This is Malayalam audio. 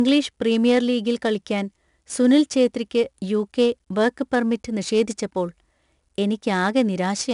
ഇംഗ്ലീഷ് പ്രീമിയർ ലീഗിൽ കളിക്കാൻ സുനിൽ ഛേത്രിക്ക് യു.കെ. വർക്ക് പെർമിറ്റ് നിഷേധിച്ചപ്പോൾ എനിക്ക് ആകെ നിരാശയായി.